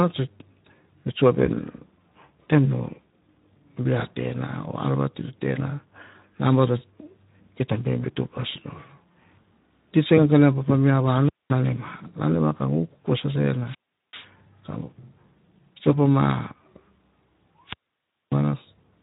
tsor vets wa veni taem na ar vati to tena na bana to mukai tate mata upas nor. Ti tseboana vo yia tsa nao pa mia vanu nema, pa tsan kes nao pa mia vanu ka nane ma toa keso otom tamana kanane ma nane ma nane ma ka ukuk va saasaena kes pa nom tamana